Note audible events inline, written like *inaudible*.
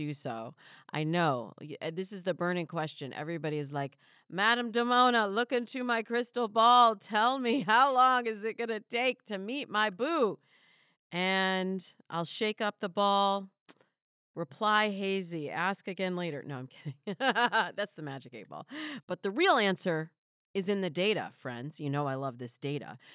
do so. I know uh, this is the burning question. Everybody is like, Madam Damona, look into my crystal ball. Tell me, how long is it going to take to meet my boo? And I'll shake up the ball. Reply hazy. Ask again later. No, I'm *laughs* kidding. That's the magic eight ball. But the real answer is in the data, friends. You know, I love this data.